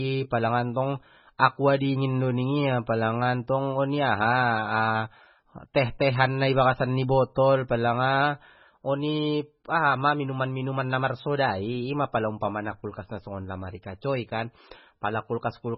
i pala ngantong akua dingin do ningia palangantong aha teh teh an nai bagasan ni botol pala nga oni aha ma minuman minuman na mar sodai ima pala umpamana kulkas na songon lamari kacoi kan pala kulkas